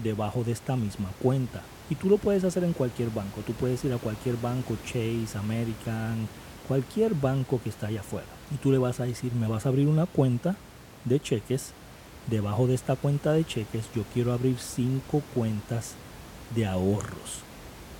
debajo de esta misma cuenta. Y tú lo puedes hacer en cualquier banco. Tú puedes ir a cualquier banco, Chase, American, cualquier banco que está allá afuera. Y tú le vas a decir, me vas a abrir una cuenta de cheques. Debajo de esta cuenta de cheques yo quiero abrir cinco cuentas de ahorros.